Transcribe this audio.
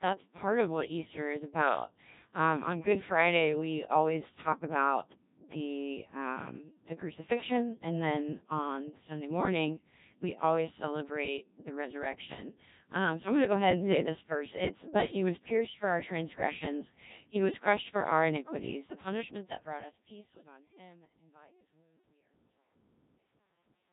that's part of what Easter is about. Um, on Good Friday, we always talk about the um, the crucifixion, and then on Sunday morning, we always celebrate the resurrection. Um, so I'm going to go ahead and mm-hmm. say this first. It's but he was pierced for our transgressions, he was crushed for our iniquities. The punishment that brought us peace was on him, and by his wounds we are healed. It's from Isaiah